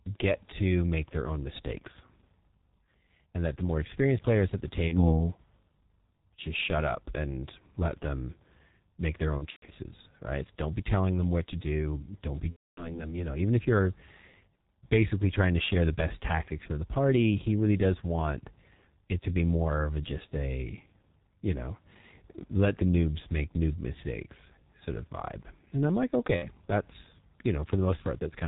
get to make their own mistakes, and that the more experienced players at the table just shut up and let them make their own choices, right? So don't be telling them what to do. Don't be them, you know, even if you're basically trying to share the best tactics for the party, he really does want it to be more of a just a, you know, let the noobs make noob mistakes sort of vibe. And I'm like, okay, that's, you know, for the most part, that's kind